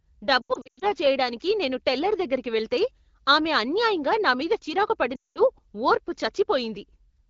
డబ్బు withdraw చేయడానికి నేను టెల్లర్ దగ్గరకి వెళ్తే, ఆమె అన్యాయంగా నా మీద చిరాకు పడినప్పుడు ఓర్పు చచ్చిపోయింది.